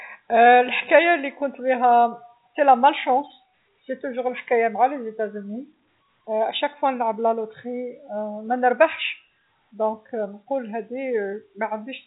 الحكايه كنت بيها، هي زهر مشي مليح هي دايما الحكايه مع ولايات المتحدة الامريكية، كل مرا نلعب القرعه منربحش، إذا نقول هاذي معنديش